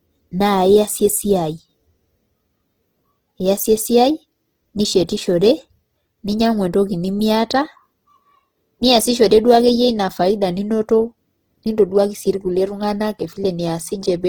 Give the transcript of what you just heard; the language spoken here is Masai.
naa iasie esiai nishetishore ninyiang'u entoki nemiata niasishore duo akeyie esiai ninoto nintoduaki kulie tung'anak vile nees siinche pee